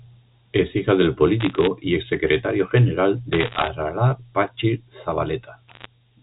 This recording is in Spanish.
Es hija del político y ex secretario general de Aralar Patxi Zabaleta.